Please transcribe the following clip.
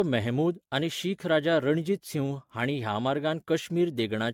महमूद आनी शीख राजा रणजीत सिंह हांणीं ह्या मार्गान कश्मीर देगणाचेर